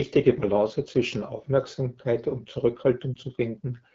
richtige Balance zwischen Aufmerksamkeit und Zurückhaltung zu finden,